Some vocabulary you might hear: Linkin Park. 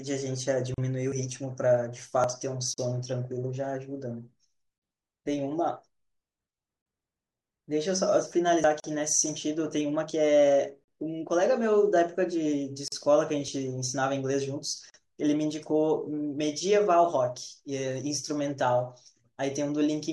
a gente a diminuir o ritmo para de fato ter um sono tranquilo já ajuda. né? Tem uma Deixa eu só finalizar aqui nesse sentido. Tem uma que é um colega meu da época de, de escola, que a gente ensinava inglês juntos, ele me indicou Medieval Rock, e é instrumental. Aí tem um do Linkin